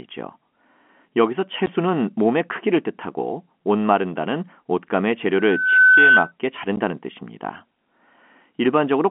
말이죠. 여기서 채수는 몸의 크기를 뜻하고 옷 마른다는 옷감의 재료를 치수에 맞게 자른다는 뜻입니다. 일반적으로